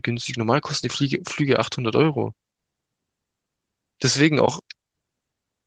günstig. Normal kosten die Fliege, Flüge 800 Euro. Deswegen auch,